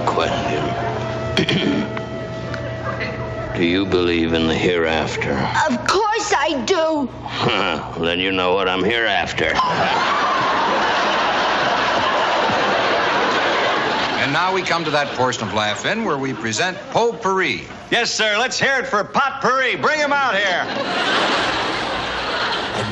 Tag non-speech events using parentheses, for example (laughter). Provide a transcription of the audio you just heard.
question. (clears throat) do you believe in the hereafter? Of course I do. (laughs) then you know what I'm here after. (laughs) And now we come to that portion of Laugh-In where we present Potpourri. Yes, sir. Let's hear it for Potpourri. Bring him out here. My